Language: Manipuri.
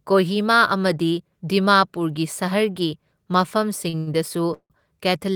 ꯀꯣꯍꯤꯃꯥ ꯑꯃꯗꯤ ꯗꯤꯃꯥꯄꯨꯔꯒꯤ ꯁꯍꯔꯒꯤ ꯃꯐꯝꯁꯤꯡꯗꯁꯨ